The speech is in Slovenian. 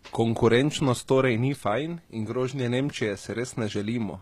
Konkurenčnost torej ni fajn, in grožnje Nemčije si res ne želimo,